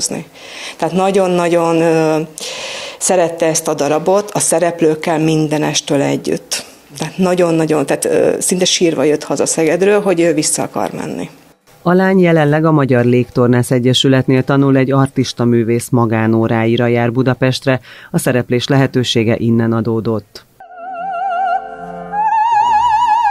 Tehát nagyon-nagyon szerette ezt a darabot a szereplőkkel mindenestől együtt. Tehát nagyon-nagyon, tehát ö, szinte sírva jött haza Szegedről, hogy ő vissza akar menni. A lány jelenleg a Magyar Légtornász Egyesületnél tanul egy artista művész magánóráira jár Budapestre, a szereplés lehetősége innen adódott.